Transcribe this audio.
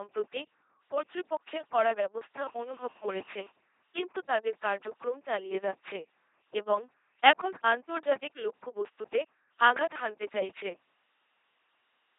সম্প্রতি কর্তৃপক্ষের কড়া ব্যবস্থা অনুভব করেছে, কিন্তু তাদের কার্যক্রম চালিয়ে যাচ্ছে এবং এখন আন্তর্জাতিক লক্ষ্যবস্তুতে আঘাত হানতে চাইছে।